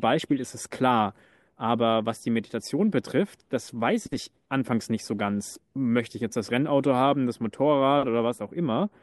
Beispiel ist es klar. Aber was die Meditation betrifft, das weiß ich anfangs nicht so ganz. Möchte ich jetzt das Rennauto haben, das Motorrad oder was auch immer?